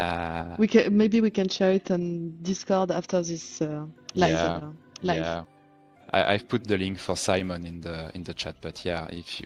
Uh, we can maybe we can share it on Discord after this uh, live. Yeah, I, have put the link for Simon in the in the chat. But yeah, if you,